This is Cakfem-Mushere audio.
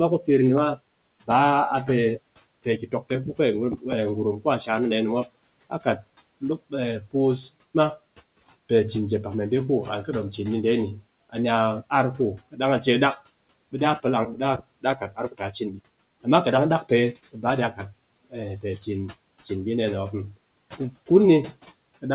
baa pe, pe ki tokpe ku gurum ku a shaar na dee ni mop a kat puus mop pe cin jep mee bii ku an kɨ dom cin ni dee ni, a ni a ar ku kat dang a she dak be daa kat ar ku ta cin di amma kat dang dak pe ɓe ba iya kaat pe cin, cin bii dee ni mop muw. Ku kun ni kat